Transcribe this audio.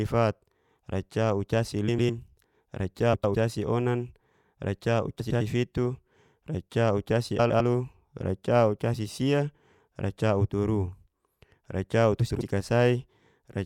racaucasilim, racaucasionan, racaucasifitu, racaucasialu, racaucasisia, racauturu, racauturusikasai,